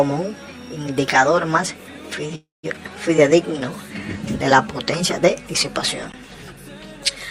como un indicador más fidedigno de la potencia de disipación.